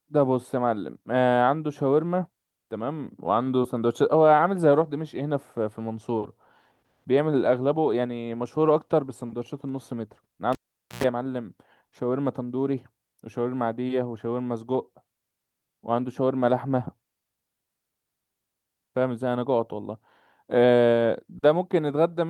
ده بص يا معلم آه عنده شاورما تمام وعنده سندوتشات هو عامل زي روح دمشق هنا في في المنصورة بيعمل اغلبه يعني مشهور اكتر بالسندوتشات النص متر عنده يا معلم شاورما تندوري وشاورما عادية وشاورما سجق وعنده شاورما لحمة فاهم ازاي انا جوعت والله آه ده ممكن نتغدى